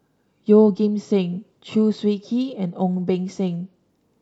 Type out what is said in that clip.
Yeoh Ghim Seng Chew Swee Kee and Ong Beng Seng